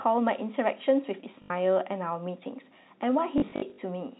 recall my interactions with Ismail and our meetings and what he said to me